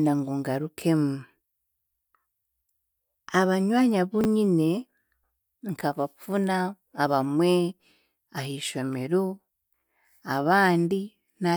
ngu ngarukemu. Abanywanyi abunyine nkabafuna abamwe ahiishomero, abandi